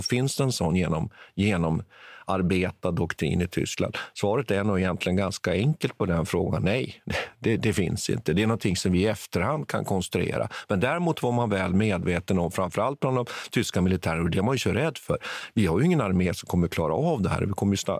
Finns det en sån genom, genomarbetad doktrin i Tyskland? Svaret är nog egentligen ganska enkelt på den frågan. Nej, det, det finns inte. Det är någonting som vi i efterhand kan konstruera. Men däremot var man väl medveten om, framförallt bland de tyska militärer, och det är man ju så rädd för. Vi har ju ingen armé som kommer klara av det här. Vi kommer